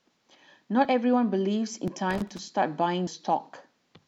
not everyone believes in time to start buying stock